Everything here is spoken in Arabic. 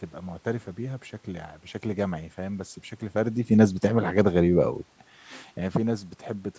بتبقى معترفه بيها بشكل بشكل جمعي فاهم بس بشكل فردي في ناس بتعمل حاجات غريبه قوي يعني في ناس بتحب